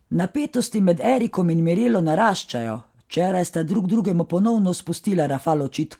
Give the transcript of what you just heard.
Napetosti med Erikom in Mirelo naraščajo, včeraj sta drug drugemu ponovno spustila rafal očitkov.